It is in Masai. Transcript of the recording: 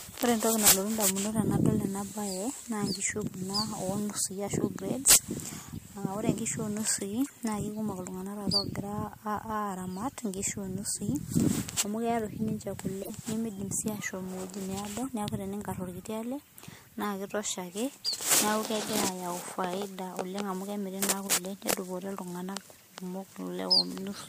Ore entoki nalotu indamunot tenadol enabae, na nkishu kuna onusui ashu breads, ah ore nkishu onusui, na kekumok iltung'anak taata ogira aramat inkishu onusui, amu keeta oshi ninche kule, nimidim si ashom ewueji needo, neeku teningar orkiti ale, na ki tosha ake neeku kegira ayau faida oleng amu kemiri naa kule nedupore iltung'anak kumok kule onusui.